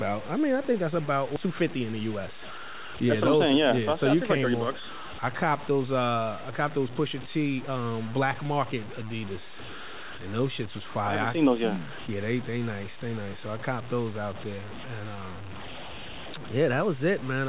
about. I mean, I think that's about. Well, two fifty in the U.S. Yeah, those. Saying, yeah. yeah. so you came. Like bucks. I copped those. Uh, I copped those Pusha T um, black market Adidas, and those shits was fire. I haven't seen those yet. Mm. Yeah, they they nice. They nice. So I copped those out there, and um, yeah, that was it, man.